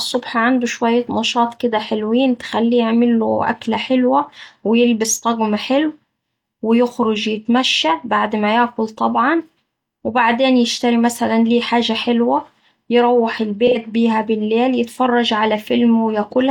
الصبح عنده شوية نشاط كدا حلوين تخليه يعمله أكلة حلوة ويلبس طقم حلو ويخرج يتمشا بعد ما ياكل طبعا وبعدين يشتري مثلا ليه حاجة حلوة، يروح البيت بيها بالليل يتفرج على فيلم وياكلها